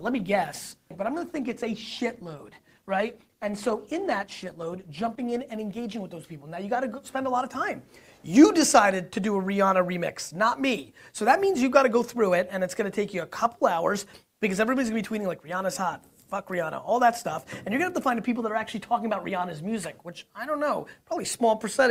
let me guess, but I'm gonna think it's a shitload, right? And so in that shitload, jumping in and engaging with those people. Now you got to spend a lot of time. You decided to do a Rihanna remix, not me. So that means you've got to go through it, and it's going to take you a couple hours because everybody's going to be tweeting like Rihanna's hot, fuck Rihanna, all that stuff. And you're gonna have to find the people that are actually talking about Rihanna's music, which I don't know, probably small percentage